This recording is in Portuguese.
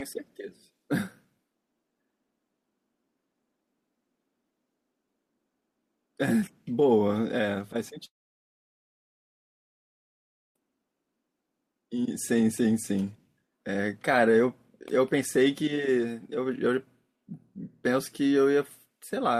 certeza. Boa, é, faz sentido. E- sim, sim, sim. É, cara, eu, eu pensei que. Eu, eu penso que eu ia, sei lá,